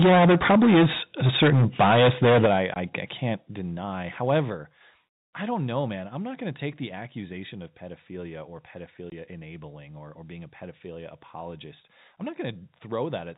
yeah, there probably is a certain bias there that I I, I can't deny. However, I don't know, man. I'm not going to take the accusation of pedophilia or pedophilia enabling or, or being a pedophilia apologist. I'm not going to throw that at